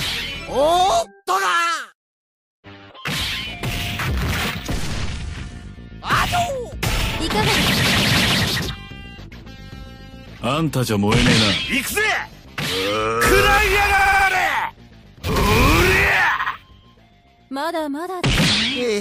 おっとだあいかがあんたじゃ燃えねえな行くぜ食らいやがれまだまだですね